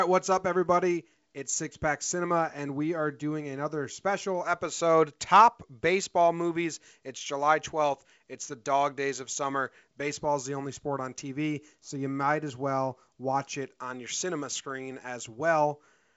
right, what's up, everybody? It's Six Pack Cinema, and we are doing another special episode Top Baseball Movies. It's July 12th. It's the dog days of summer. Baseball is the only sport on TV, so you might as well watch it on your cinema screen as well.